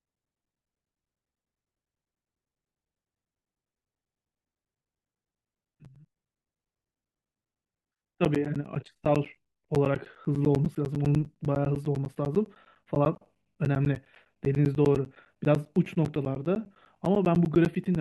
Tabii yani açısal olarak hızlı olması lazım. Onun bayağı hızlı olması lazım falan önemli. Dediğiniz doğru. Biraz uç noktalarda ama ben bu grafitin